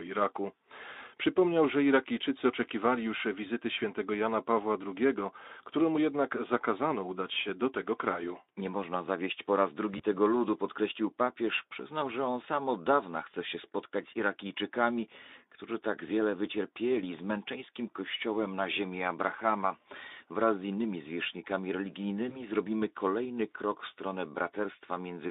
Iraku. Przypomniał, że Irakijczycy oczekiwali już wizyty świętego Jana Pawła II, któremu jednak zakazano udać się do tego kraju. Nie można zawieść po raz drugi tego ludu, podkreślił papież. Przyznał, że on sam od dawna chce się spotkać z Irakijczykami, którzy tak wiele wycierpieli z męczeńskim kościołem na ziemi Abrahama wraz z innymi zwierzchnikami religijnymi zrobimy kolejny krok w stronę braterstwa między